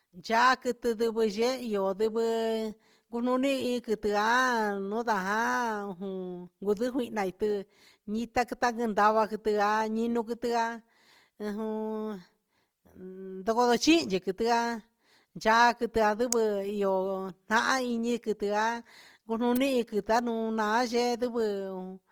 Cha quiti kigui ye io ndigui ju un ni quitia nuna jaa jun cuihna i taqui taqui ndava quitia i un quitia ujun ndoco chihi quitia cha quitia andivɨ tahan ii quitia cununi iqui chi ji tajatu un naan ya ivɨ